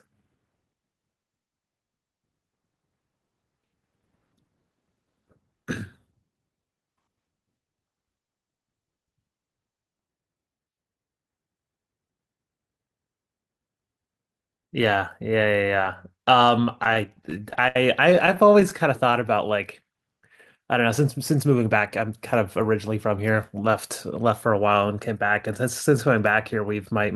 Yeah, yeah, yeah, yeah. Um, I, I, I, I've always kind of thought about like I don't know since since moving back. I'm kind of originally from here, left left for a while and came back. And since since coming back here, we've my